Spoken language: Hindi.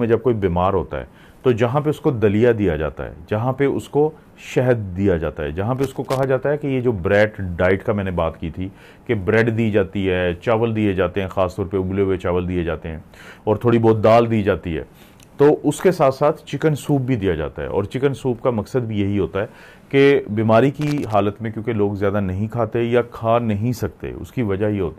में जब कोई बीमार होता है तो जहाँ पे उसको दलिया दिया जाता है जहाँ पे उसको शहद दिया जाता है जहाँ पे उसको कहा जाता है कि ये जो ब्रेड डाइट का मैंने बात की थी कि ब्रेड दी जाती है चावल दिए जाते हैं ख़ासतौर पे उबले हुए चावल दिए जाते हैं और थोड़ी बहुत दाल दी जाती है तो उसके साथ साथ चिकन सूप भी दिया जाता है और चिकन सूप का मकसद भी यही होता है कि बीमारी की हालत में क्योंकि लोग ज़्यादा नहीं खाते या खा नहीं सकते उसकी वजह ये होती